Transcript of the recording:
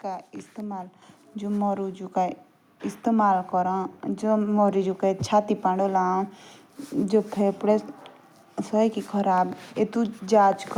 मांग।